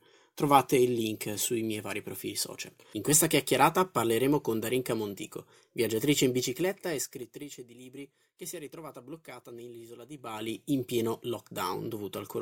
trovate il link sui miei vari profili social. In questa chiacchierata parleremo con Darinka Mondico, viaggiatrice in bicicletta e scrittrice di libri che si è ritrovata bloccata nell'isola di Bali in pieno lockdown dovuto al